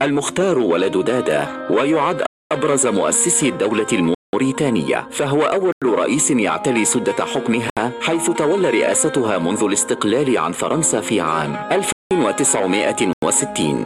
المختار ولد دادا ويعد أبرز مؤسسي الدولة الموريتانية فهو أول رئيس يعتلي سدة حكمها حيث تولى رئاستها منذ الاستقلال عن فرنسا في عام 1960